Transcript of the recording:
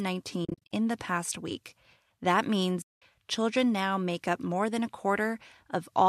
19 in the past week. That means children now make up more than a quarter of all